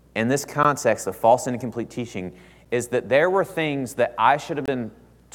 in this context of false and incomplete teaching is that there were things that I should have been